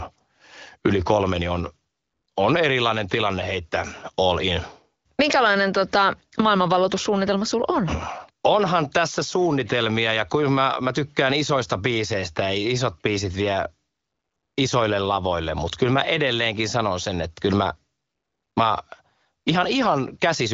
yli kolme, niin on, on erilainen tilanne heittää all in. Minkälainen tota, maailmanvalloitussuunnitelma sulla on? onhan tässä suunnitelmia ja kun mä, mä tykkään isoista biiseistä, ei isot biisit vie isoille lavoille, mutta kyllä mä edelleenkin sanon sen, että kyllä mä, mä ihan, ihan